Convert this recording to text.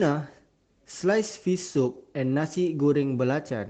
Sliced Fish Soup and Nasi Goreng Belacan